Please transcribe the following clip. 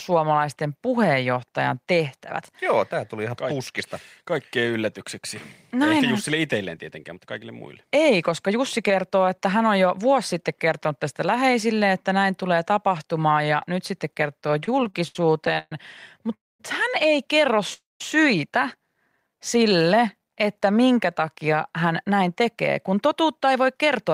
perussuomalaisten puheenjohtajan tehtävät. Joo, tämä tuli ihan Kaik- puskista. Kaikkeen yllätykseksi. Näin Ehkä Jussille itselleen tietenkään, mutta kaikille muille. Ei, koska Jussi kertoo, että hän on jo vuosi sitten kertonut tästä läheisille, että näin tulee tapahtumaan ja nyt sitten kertoo julkisuuteen. Mutta hän ei kerro syitä sille, että minkä takia hän näin tekee. Kun totuutta ei voi kertoa